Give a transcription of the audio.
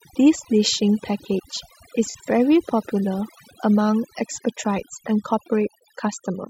this leasing package is very popular among expatriates and corporate customers